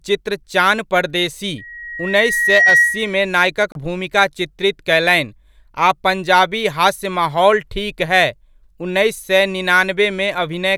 चलचित्र चान परदेसी, उन्नैस सए अस्सीमे नायकक भूमिका चित्रित कयलनि आ पंजाबी हास्य माहौल ठीक है ,उन्नैस सए निनानबेमे अभिनय